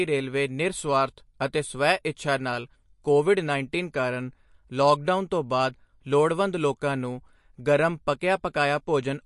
railway ਨਿਰਸੁਆਰਥ ਅਤੇ ਸਵੈ-ਇੱਛਾ ਨਾਲ ਕੋਵਿਡ ਉੱਨੀ ਕਾਰਨ ਲੌਕਡਾਊਨ ਤੋਂ ਬਾਅਦ ਲੋੜਵੰਦ ਲੋਕਾਂ ਨੂੰ ਗਰਮ ਪੱਕਿਆ ਪਕਾਇਆ ਭੋਜਨ